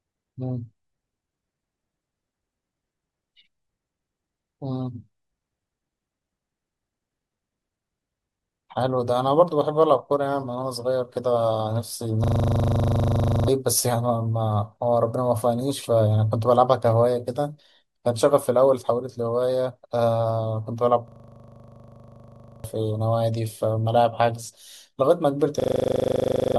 مم. مم. حلو ده انا برضو بحب العب كوره يعني من وانا صغير كده نفسي ان لعيب بس يعني ما ما- هو ربنا ما وفقنيش فيعني كنت بلعبها كهوايه كده كان شغف في الاول اتحولت لهوايه آه كنت بلعب في نوادي في ملاعب حجز لغايه ما كبرت